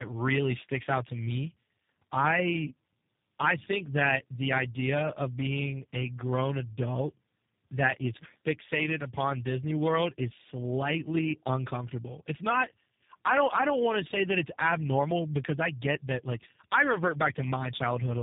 really sticks out to me. I I think that the idea of being a grown adult that is fixated upon Disney World is slightly uncomfortable. It's not I don't I don't want to say that it's abnormal because I get that like I revert back to my childhood a